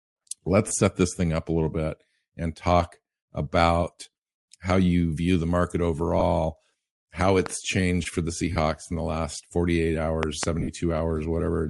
let's set this thing up a little bit and talk about how you view the market overall, how it's changed for the Seahawks in the last 48 hours, 72 hours, whatever it